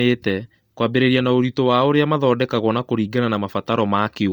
kwambĩrĩria na ũritũ waũrĩa mathondekagwo na kũringana na mabataro ma kĩũmbe.